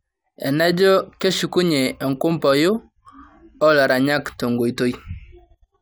dukuya''enaijo keshukunye enkumpoyu oo laranyak tenkoitoi